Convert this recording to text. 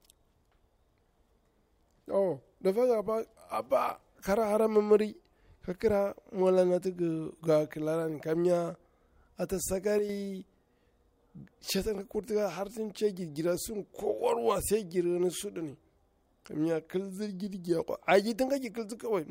to difaga pa apa kara hara mimmiri ka kira mwola nati gi ga kilani kamya ata sakari shatang ki kurti ka harting ncagir girasin kowarwa sai gir yini sudunni kamya kil sirgir gira kwa agir tin kagir kilsi kawai